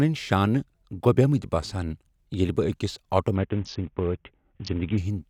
پنٕنۍ شانہٕ گۄبیمٕتۍ باسان ییٚلہ بہٕ أکس آٹومیٹن سٕنٛدۍ پٲٹھۍ زندگی ہنٛد